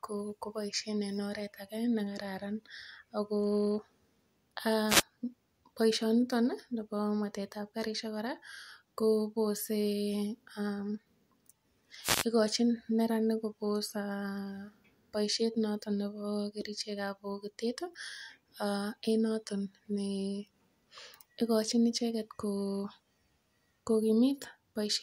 koboisien en oret age nekararan ako boisiton nibo mwetet ab karisiek kora kobose ikochin neranik kobos boisiet noton nebo kerichek ab bokitet ih en noton ikochin icheket kokimit boisiet